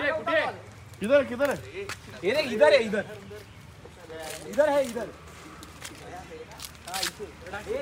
किधर किधर है ये इधर है इधर इधर है इधर